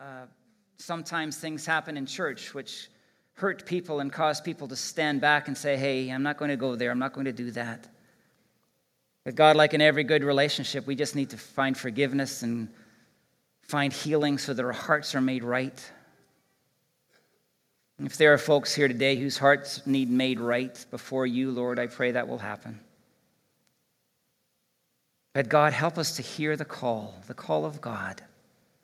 uh, sometimes things happen in church which hurt people and cause people to stand back and say, hey, I'm not going to go there, I'm not going to do that. But God, like in every good relationship, we just need to find forgiveness and find healing so that our hearts are made right. If there are folks here today whose hearts need made right before you, Lord, I pray that will happen. But God, help us to hear the call, the call of God.